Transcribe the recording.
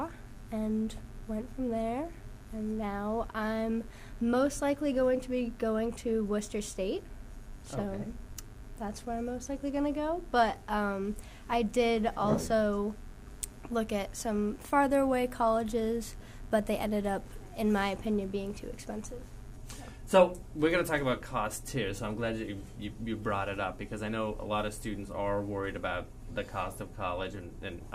and went from there. And now I'm most likely going to be going to Worcester State. So. Okay that's where I'm most likely going to go. But um, I did also look at some farther away colleges, but they ended up, in my opinion, being too expensive. So we're going to talk about cost too. So I'm glad you, you, you brought it up because I know a lot of students are worried about the cost of college, and, and